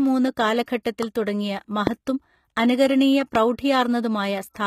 കാലഘട്ടത്തിൽ തുടങ്ങിയ മഹത്തും അനുകരണീയ പ്രൌഢിയാർന്നതുമായ